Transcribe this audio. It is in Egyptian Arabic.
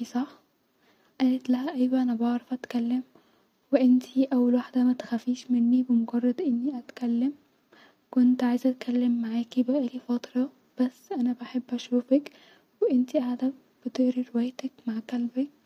صح-قالت لها ايوا انا بعرف اتكلم وانتي وول واحده متخافيش مني-بمجرد اني اتكلم-كنت عايزه اتكلم معاكي بقالي فتره بس انا بحب اشوفك-وانتي قاعده بتقري روايتك ومع كلبك